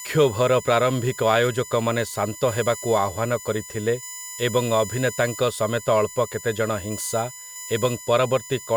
ବିକ୍ଷୋଭର ପ୍ରାରମ୍ଭିକ ଆୟୋଜକମାନେ ଶାନ୍ତ ହେବାକୁ ଆହ୍ଵାନ କରିଥିଲେ ଏବଂ ଅଭିନେତାଙ୍କ ସମେତ ଅଳ୍ପ କେତେଜଣ ହିଂସା ଏବଂ ପରବର୍ତ୍ତୀ